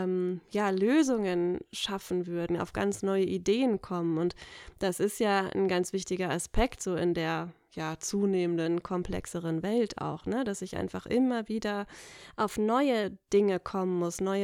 ähm, ja, Lösungen schaffen würden, auf ganz neue Ideen kommen. Und das ist ja ein ganz wichtiger Aspekt so in der ja zunehmenden komplexeren Welt auch, ne, dass ich einfach immer wieder auf neue Dinge kommen muss, neue